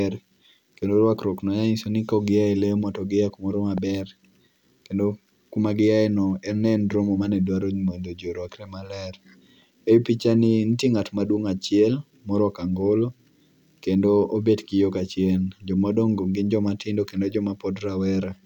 kendo rwakruok gi nyiso ni kaok gia elemo to gia kumoro maber kendo kuma giayeno en romo mane dwaroni mondo ji rwakre maler. Ei pichani nitie ng'at maduong' achiel morwako angolo kendo obet gi yo kachien. Joma odong' go gin joma tindo kendo joma pod rawera.